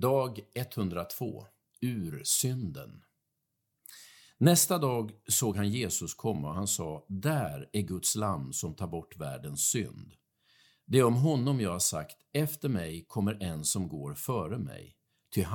Dag 102 Ur synden Nästa dag såg han Jesus komma och han sa, där är Guds lam som tar bort världens synd. Det är om honom jag har sagt, efter mig kommer en som går före mig, ty